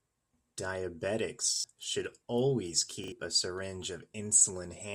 Diabetics should always keep a syringe of insulin